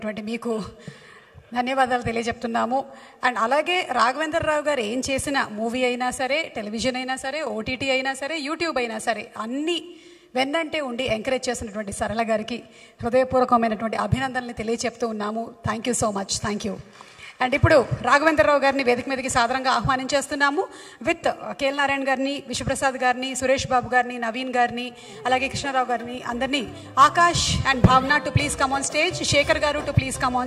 మీకు ధన్యవాదాలు తెలియజెప్తున్నాము అండ్ అలాగే రాఘవేంద్ర రావు గారు ఏం చేసిన మూవీ అయినా సరే టెలివిజన్ అయినా సరే ఓటీటీ అయినా సరే యూట్యూబ్ అయినా సరే అన్నీ వెన్నంటే ఉండి ఎంకరేజ్ చేసినటువంటి సరళ గారికి హృదయపూర్వకమైనటువంటి అభినందనలు తెలియచెప్తూ ఉన్నాము thank you so much thank you and ఇప్పుడు రాఘవేంద్రరావు గారిని వేదిక మీదకి సాధారణంగా ఆహ్వానించేస్తున్నాము విత్ uh, కేఎల్ నారాయణ గారిని విశ్వప్రసాద్ గారిని సురేష్ బాబు గారిని నవీన్ గారిని అలాగే కృష్ణారావు గారిని అందరినీ Akash and Bhavana to please come on stage Shekhar గారు టు ప్లీజ్ కమ్ ఆన్